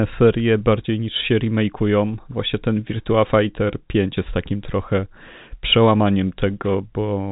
serie bardziej niż się remake'ują. Właśnie ten Virtua Fighter 5 jest takim trochę przełamaniem tego, bo